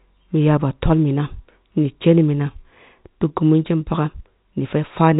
muya ba tol minam ni keni minam duk gumi nkyam pakam ni isa fwani